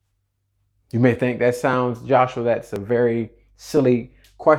You may think that sounds, Joshua, that's a very silly